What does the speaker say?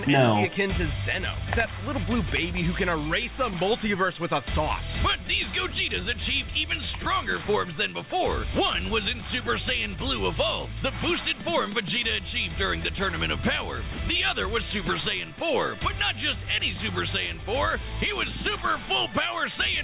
an no. entity akin to Zeno, that little blue baby who can erase a multiverse with a thought. But these Gogetas achieved even stronger forms than before. One was in Super Saiyan Blue Evolved, the boosted form Vegeta achieved during the Tournament of Power. The other was Super Saiyan 4, but not just any Super Saiyan 4. He was Super Full Power Saiyan